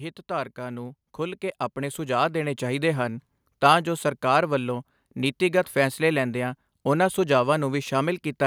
ਹਿਤਧਾਰਕਾਂ ਨੂੰ ਖੁਲ੍ਹ ਕੇ ਆਪਣੇ ਸੁਝਾਅ ਦੇਣੇ ਚਾਹੀਦੇ ਹਨ ਤਾਂ ਜੋ ਸਰਕਾਰ ਵੱਲੋਂ ਨੀਤੀਗਤ ਫੈਸਲੇ ਲੈਂਦਿਆਂ ਇਨ੍ਹਾਂ ਸੁਝਾਵਾਂ ਨੂੰ ਵੀ ਸ਼ਾਮਲ ਕੀਤਾ